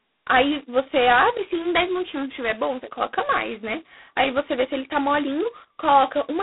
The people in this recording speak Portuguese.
Aí você abre, se em 10 minutinhos não estiver bom, você coloca mais, né? Aí você vê se ele tá molinho, coloca uma